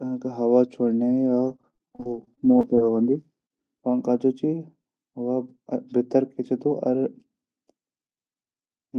हवा छूडन मोटर हूंदी पंखा जो च हवा भितर खिःचद्व और